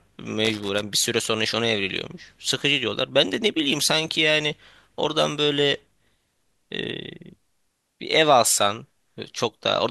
Mecburen bir süre sonra iş ona evriliyormuş. Sıkıcı diyorlar. Ben de ne bileyim sanki yani oradan böyle e, bir ev alsan e, çok da